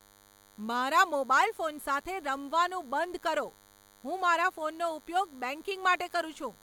મારા mobile phone સાથે રમવાનું બંધ કરો. હું મારા ફોનનો ઉપયોગ બેંકિંગ માટે કરું છું.